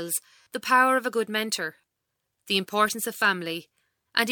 the power of a good mentor, the importance of family, and